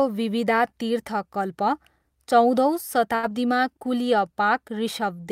विविधा तीर्थ कल्प, चौधौँ शताब्दीमा कुल्यपाक ऋषभदेव